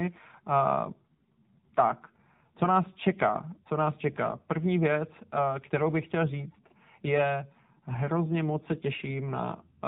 Tak, co nás čeká? Co nás čeká? První věc, kterou bych chtěl říct, je, Hrozně moc se těším na uh,